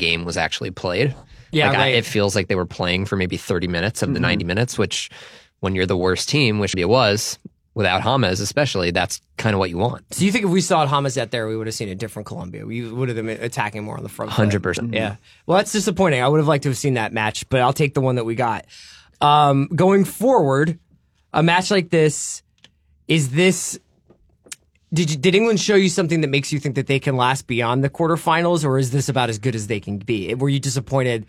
game was actually played. Yeah, like right. I, it feels like they were playing for maybe thirty minutes of the mm-hmm. ninety minutes, which when you're the worst team, which Colombia was, without James especially, that's kind of what you want. So you think if we saw James out there, we would have seen a different Colombia? We would have been attacking more on the front. Hundred percent. Yeah. Well, that's disappointing. I would have liked to have seen that match, but I'll take the one that we got. Um, going forward, a match like this is this. Did, you, did England show you something that makes you think that they can last beyond the quarterfinals, or is this about as good as they can be? Were you disappointed